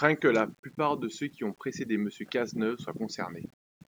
crains que la plupart de ceux qui ont précédé Monsieur Cazeneuve soient concernés.